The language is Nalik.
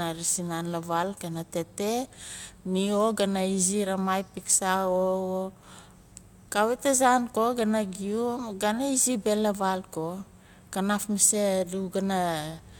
gana raasin nan la vaal kana tete ni xo gana izi raamai pikso xo, kawit azan ko gana giu gana izi beh la vaal ko kanaf mase adu gana